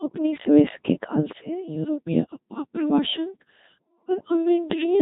मंडलियन। यूरोपीय